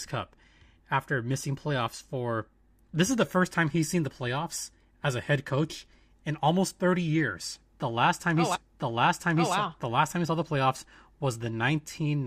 Cup after missing playoffs for. This is the first time he's seen the playoffs as a head coach in almost 30 years. The last time he oh, wow. saw the last time he saw the playoffs was the